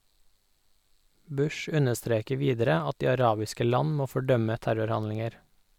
Bush understreker videre at de arabiske land må fordømme terrorhandlinger.